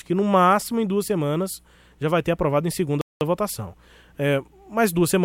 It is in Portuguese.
que no máximo em duas semanas já vai ter aprovado em segunda votação. É, mas duas